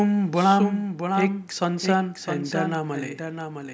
Suu Balm Ego Sunsense and Dermale